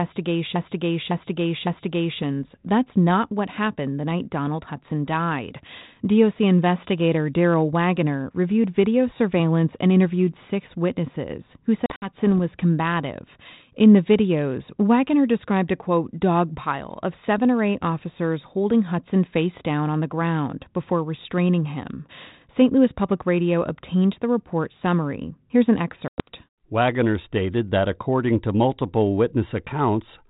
Corrections, that's not what happened the night Donald Hutson died. DOC investigator Daryl Wagoner reviewed video surveillance and interviewed six witnesses who said Hutson was combative. In the videos, Wagoner described a quote, dog pile of seven or eight officers holding Hutson face down on the ground before restraining him. St. Louis Public Radio obtained the report summary Here's an excerpt. Wagoner stated that according to multiple witness accounts,